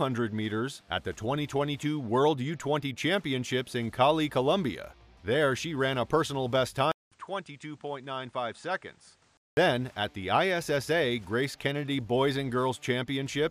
200 meters at the 2022 World U20 Championships in Cali, Colombia. There, she ran a personal best time of 22.95 seconds. Then, at the ISSA Grace Kennedy Boys and Girls Championships,